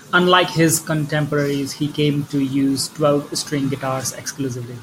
Unlike his contemporaries, he came to use twelve-string guitars exclusively.